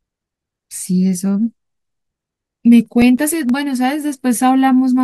sí, eso. Me cuentas, y, bueno, sabes, después hablamos más